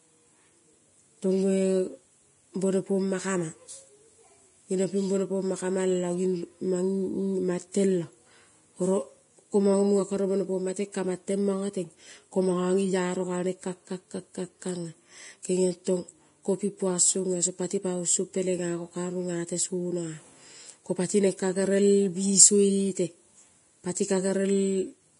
tonge bone poma ka mang, geniong ping bone poma kamang longing mang nging tenglo. Oro mango mungo kere bone poma teng kamang mongo teng, ko mongo ngeiaro galneng kang kang, kangea kenging tong ka pipuong songea pati paong song pelengea kate runga tesonea kopati neng ka gerel biso ete, pati ka gel